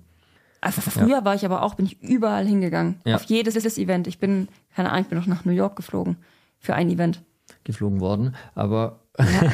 Ah, früher ja. war ich aber auch, bin ich überall hingegangen. Ja. Auf jedes Event. Ich bin, keine Ahnung, ich bin noch nach New York geflogen für ein Event. Geflogen worden, aber. Ja.